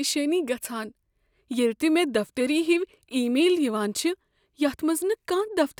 پریشٲنی گژھان ییلِہ تِہ مےٚ دفتری ہوۍ ای۔ میل یوان چھ یتھ منز نہٕ کانہہ